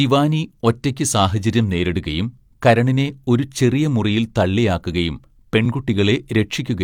ശിവാനി ഒറ്റയ്ക്ക് സാഹചര്യം നേരിടുകയും കരണിനെ ഒരു ചെറിയ മുറിയിൽ തള്ളിയാക്കുകയും പെൺകുട്ടികളെ രക്ഷിക്കുകയും